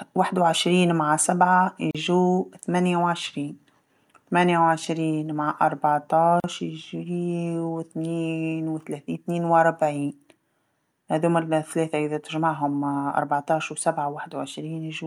واحد وعشرين مع سبعه يجو ثمانيه وعشرين، ثمانيه وعشرين مع أرباطاعش يجيو تنين وتلاثين تنين وربعين، هاذوما ال- الثلاثه إذا تجمعهم أرباطاعش وسبعه وواحد وعشرين يجو